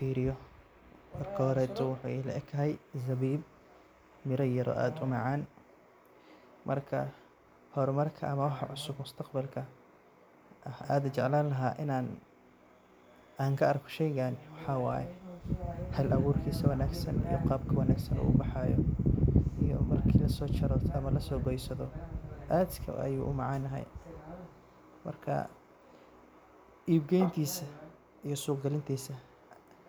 firiyoh, waxa ila egtahay zabib Mira yarvoo aad u macan marka hormarka amah wax cusub wax aad u jeclani lahay inan an ka argoh sheeygan waxawaye hala abuurkisa wanagsan Qabka wanagsan oo ubaxayo iyo marki lasojaroh amah lasogoyoh, aad ayu u macantahay maraka sug geygika sogalintisa